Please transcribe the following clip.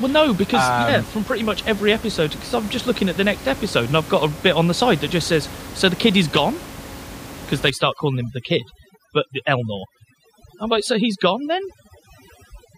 Well, no, because um, yeah, from pretty much every episode, because I'm just looking at the next episode and I've got a bit on the side that just says, "So the kid is gone," because they start calling him the kid, but Elnor. I'm like, so he's gone then,